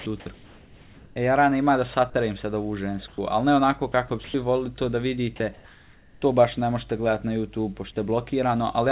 utrku. E, ja rane ima da satarim sad ovu žensku, ali ne onako kako bi svi volili to da vidite to baš ne možete gledat na YouTube pošto je blokirano, ali